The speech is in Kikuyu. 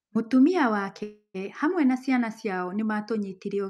Mũtumia wake hamwe na ciana ciao nĩ maatũnyitire